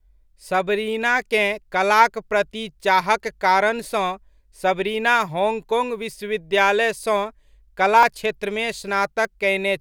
सबरिनाकेँ कलाकप्रति चाहक कारणसँ सबरिना होङ्गकोङ्ग विश्वविद्यालयसँ कला क्षेत्रमे स्नातक कयने